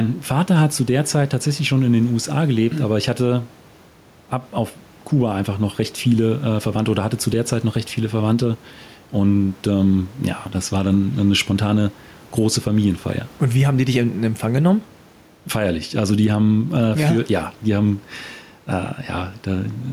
Mein Vater hat zu der Zeit tatsächlich schon in den USA gelebt, mhm. aber ich hatte ab auf Kuba einfach noch recht viele äh, Verwandte oder hatte zu der Zeit noch recht viele Verwandte. Und ähm, ja, das war dann eine spontane große Familienfeier. Und wie haben die dich in Empfang genommen? Feierlich. Also die haben äh, für, ja. ja, die haben äh, ja, da, äh,